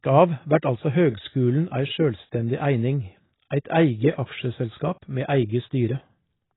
av vert altså høgskulen ei sjølvstendig eining, eit eige aksjeselskap med eige styre.